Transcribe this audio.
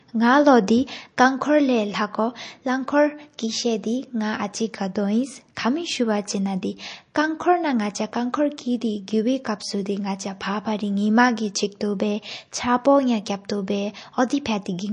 ནག་ལོ་དི་ཁང་འཁོར་ལས་ལེགས་འོང་འཁོར་དེ། ཀེས་དི་ནག་འཆི་ག་དོ་ཡིན་ཀམ་སྐུ་བ་ཆེ་ན། ཁང་འཁོར་གི་དི་གུ་བཻ་ཀམ་སྐུ་ནག་ཚ། ཕ་ཏ་རི་ལིང་གི་ཟིག་ཏོ་བཻ་ཆབ་པོ་ཡ་གབ་ཏོ་བཻ།